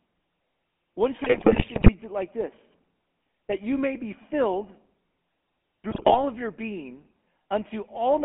One translation reads it like this that you may be filled through all of your being unto all the